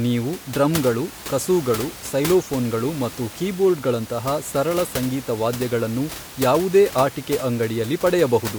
ನೀವು ಡ್ರಮ್ಗಳು, ಕಸೂ಼ಗಳು, ಸೈ಼ಲೋಫೋನ್ಗಳು ಮತ್ತು ಕೀಬೋರ್ಡ್ಗಳಂತಹ ಸರಳ ಸಂಗೀತ ವಾದ್ಯಗಳನ್ನು ಯಾವುದೇ ಆಟಿಕೆ ಅಂಗಡಿಯಲ್ಲಿ ಪಡೆಯಬಹುದು.